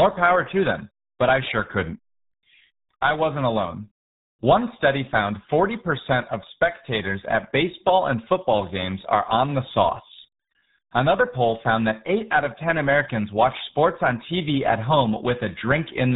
More power to them, but I sure couldn't. I wasn't alone. One study found 40% of spectators at baseball and football games are on the sauce. Another poll found that 8 out of 10 Americans watch sports on TV at home with a drink in